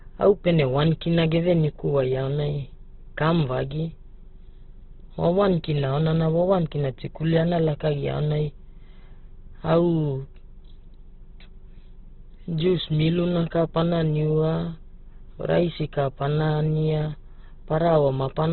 au pene K1 ge veniku wai aonai kamu vagi. Wa K1 aonana, wa K1 tikuli ai ana lakagia aonai au juice miluna ka pana niua, raisi ka pana ania, paraoa ma pana